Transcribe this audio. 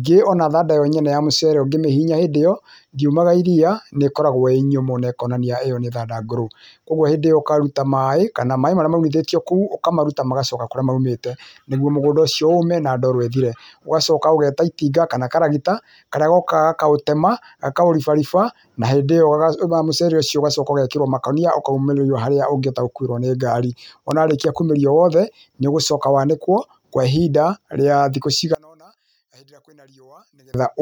o na thanda yo nyene ya mũcere ũngĩ mĩhihinya hĩndĩ ĩyo ndiumaga iria nĩkoragwo ĩĩ nyũmũ na ĩkonania ĩyo nĩ thanda ngũrũ. Kwoguo hĩndĩ ĩyo ũkaruta maĩ, kana maĩ marĩa maunithĩtio kũu, ũkamaruta magacoka kũrĩa maumĩte nĩguo mũgũnda ũcio ũũme na ndoro ĩthire .‎Ũgacoka ũgeta itinga kana karagita karĩa gokaga gakaũtema gakaũribariba na hĩndĩ ĩyo mũcere ũcio ũgacoka ũgekĩrwo makũnia ũkaumĩrĩrio harĩa ũngĩhota gũkuuĩrwo nĩ ngari. Wona warĩkia kumĩria woothe nĩ ũgũcoka wanĩkwo kwa ihinda rĩa thikũ ciganona na hĩndĩ ĩrĩa kwĩna riũa, nĩ getha